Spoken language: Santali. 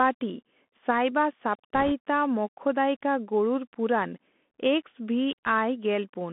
ᱵᱟᱨᱚᱵᱟᱴᱤ ᱥᱟᱤᱵᱟ ᱥᱟᱯᱛᱟᱭᱤᱛᱟ ᱢᱚᱠᱷᱥᱭᱚᱫᱟᱭᱤᱠᱟ ᱜᱚᱨᱩᱰᱚ ᱯᱩᱨᱟᱬᱚ I ᱮᱠᱥ ᱵᱷᱤ ᱟᱭ ᱹᱜᱮᱞᱯᱩᱱ